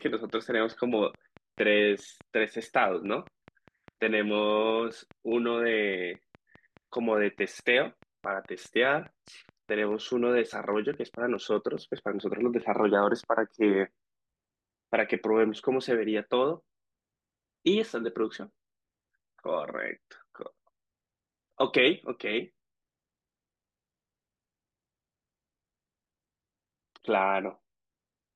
que nosotros tenemos como tres, tres estados, ¿no? Tenemos uno como de testeo, para testear. Tenemos uno de desarrollo que es para nosotros, pues para nosotros los desarrolladores, para que, para que probemos cómo se vería todo. Y está el de producción. Correcto. co- Ok, ok, claro.